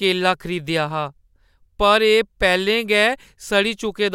केला खरीदेआ हा पर एह् पैह्‌लें गै सड़ी चुके